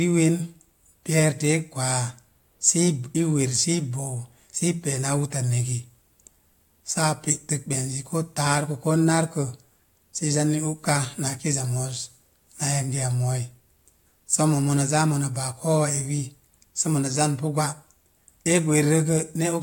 weriwen, beerti e kwaa sii wer sii buu sii pe̱e̱ naa wuta ne̱gi. Saa pe'tək ɓenzi koo taaruko koo narko sii zanni o'ka naa kiiza mooz naa yangiya moo. Sommo mona zaa mona baa koowa ewi sə mona zanpu gwa, ee gwerirə gə ni e